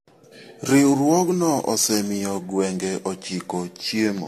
Riwruogno osemiyo gwenge ochiko chiemo.